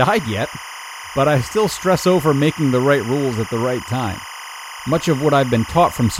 died yet, but I still stress over making the right rules at the right time. Much of what I've been taught from